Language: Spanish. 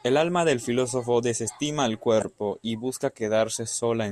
El alma del filósofo desestima al cuerpo y busca quedarse sola en